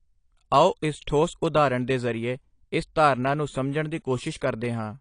ਆਓ ਇਸ ਠੋਸ ਉਦਾਹਰਣ ਦੇ ਜ਼ਰੀਏ ਇਸ ਧਾਰਨਾ ਨੂੰ ਸਮਝਣ ਦੀ ਕੋਸ਼ਿਸ਼ ਕਰਦੇ ਹਾਂ।